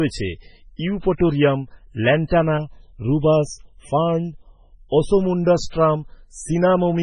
রয়েছে Eupatorium, Lantana, Rubus, fern, Osmundastrum Cinnamomum